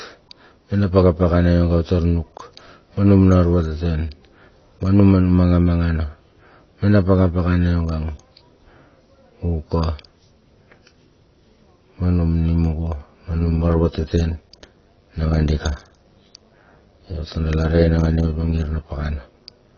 mena pakapakana yonge utar nuk ma num na arvateten ma num manga mangana me na pakapakana yongang uka ma num nimugo ma num arvateten nagandika. Tar lare nangandi mep angir na pakana